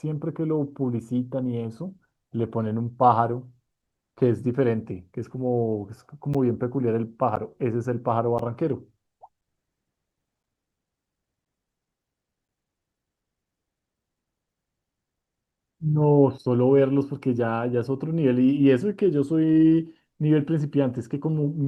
siempre que lo publicitan y eso, le ponen un pájaro que es diferente, que es como, es como bien peculiar el pájaro. Ese es el pájaro barranquero. No, solo verlos porque ya, ya es otro nivel. Y, y eso de que yo soy nivel principiante, es que como mi